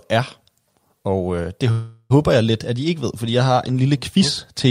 er, og øh, det håber jeg lidt, at I ikke ved, fordi jeg har en lille quiz okay. Mm. til